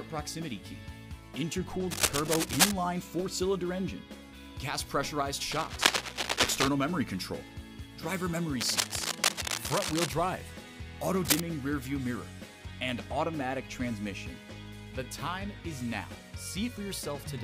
proximity key, intercooled turbo inline four cylinder engine, gas pressurized shocks, external memory control, driver memory seats, front wheel drive auto dimming rearview mirror, and automatic transmission. The time is now. See it for yourself today.